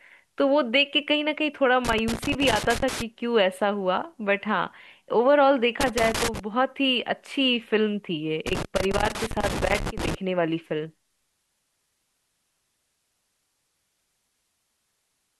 तो वो देख के कहीं ना कहीं थोड़ा मायूसी भी आता था कि क्यों ऐसा हुआ बट हाँ ओवरऑल देखा जाए तो बहुत ही अच्छी फिल्म थी ये एक परिवार के साथ बैठ के देखने वाली फिल्म